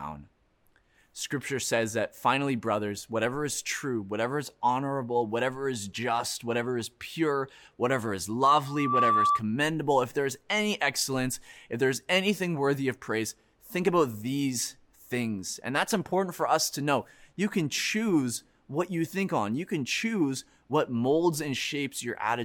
down. Scripture says that finally, brothers, whatever is true, whatever is honorable, whatever is just, whatever is pure, whatever is lovely, whatever is commendable, if there is any excellence, if there is anything worthy of praise, think about these things. And that's important for us to know. You can choose what you think on. You can choose what molds and shapes your